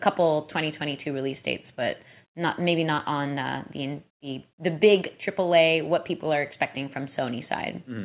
couple 2022 release dates, but not maybe not on uh, the, the the big AAA what people are expecting from Sony side. mm